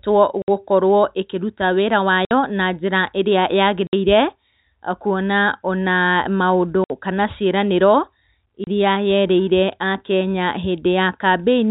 gũkorwo ĩkĩruta wĩra wayo na njĩra ĩrĩa yagĩrĩire, kũona ona maũndũ, kana ciĩranĩro iria yerĩire akenya hĩndĩ ya kambĩinĩ